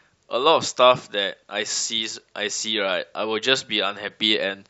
a lot of stuff that I see I see right I would just be unhappy and